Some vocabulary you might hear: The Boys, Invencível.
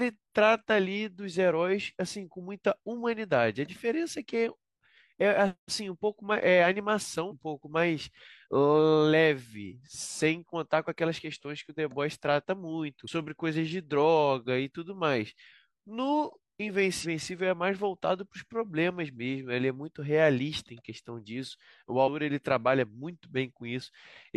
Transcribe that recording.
ele trata ali dos heróis, assim, com muita humanidade. A diferença é que é é assim, um pouco mais. É animação um pouco mais leve, sem contar com aquelas questões que o The Boys trata muito, sobre coisas de droga e tudo mais. No Invencível Invencível é mais voltado para os problemas mesmo. Ele é muito realista em questão disso. O autor ele trabalha muito bem com isso.